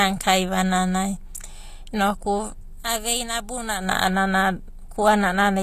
kaivananai, inoku a'a veina abunana a'ana ku'anana, ai